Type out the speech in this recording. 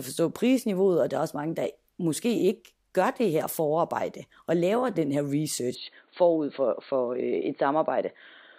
forstå prisniveauet, og der er også mange, der måske ikke gør det her forarbejde og laver den her research forud for, for øh, et samarbejde.